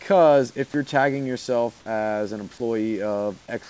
because if you're tagging yourself as an employee of